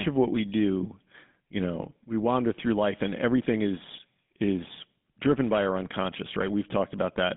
yeah. of what we do, you know, we wander through life and everything is is driven by our unconscious, right? We've talked about that